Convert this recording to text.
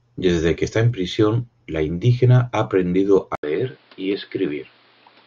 Desde que está en prisión la indígena ha aprendido a leer y escribir.